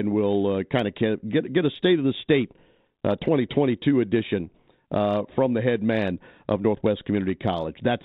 we'll uh, kind of get get a state of the state uh, 2022 edition uh, from the head man of Northwest Community College. That's